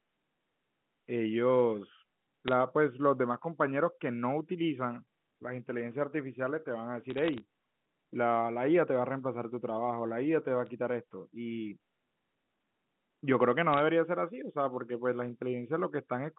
ellos, la, pues los demás compañeros que no utilizan las inteligencias artificiales te van a decir, hey, la, la IA te va a reemplazar tu trabajo, la IA te va a quitar esto. Y yo creo que no debería ser así, o sea, porque pues las inteligencias lo que están es,